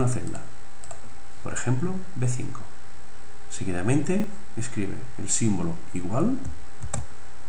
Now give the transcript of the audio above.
celda, por ejemplo B5. Seguidamente, escribe el símbolo igual